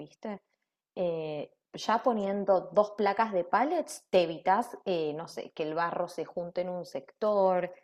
¿viste? eh, ya poniendo dos placas de pallets, te evitas, eh, no sé, que el barro se junte en un sector.